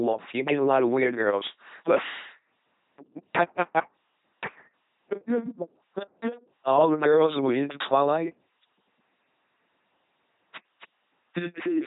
wolf. You get a lot of weird girls, but all the girls who were into Twilight.